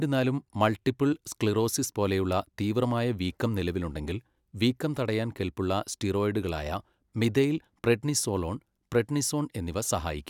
എന്നിരുന്നാലും, multiple sclerosis പോലെയുള്ള തീവ്രമായ വീക്കം നിലവിലുണ്ടെങ്കിൽ, വീക്കം തടയാൻ കെൽപ്പുള്ള സ്റ്റിറോയിഡുകളായ മിഥൈൽ പ്രെഡ്നിസോലോൺ, പ്രെഡ്നിസോൺ എന്നിവ സഹായിക്കും.